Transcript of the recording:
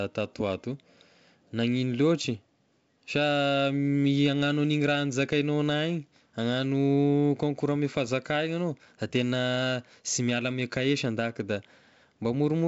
tato ho ato, nagnino laotry? Sa mi- agnano an'igny raha nizakaignao anahy igny? Hagnano concours ame fanzaka igny agnao fa tegna sy miala ame kahier sha nda ki da, mba moramora